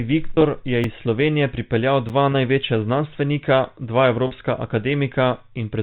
Viktor je iz Slovenije pripeljal dva največja znanstvenika, dva evropska akademika in